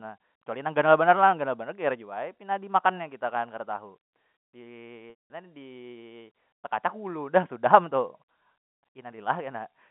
na kecuali nang ganal banar lah ganal banar gaer jua ai pina dimakan nya kita kan kada tahu dililitnya ditekacak ulu dah sudah am tu inalilah kena.